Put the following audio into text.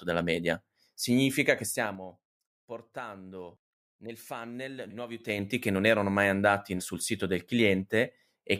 della media. Significa che stiamo portando nel funnel nuovi utenti che non erano mai andati sul sito del cliente e